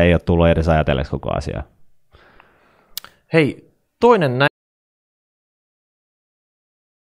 ei ole tullut edes ajatelleeksi koko asiaa. Hei, toinen spreadi.